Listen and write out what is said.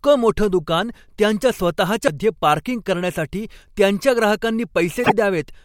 मोठं दुकान त्यांच्या स्वतःच्या लॉटमध्ये पार्किंग करण्यासाठी त्यांच्या ग्राहकांनी पैसे द्यावेत